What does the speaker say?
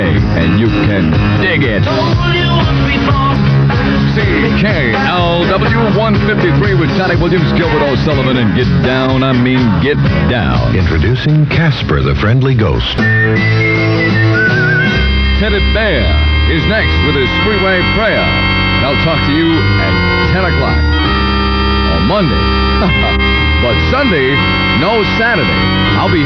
and you can dig it. CKLW 153 with Johnny Williams, Gilbert O'Sullivan, and Get Down, I mean Get Down. Introducing Casper the Friendly Ghost. Teddy Bear is next with his freeway prayer. And I'll talk to you at 10 o'clock on Monday. but Sunday, no Saturday. I'll be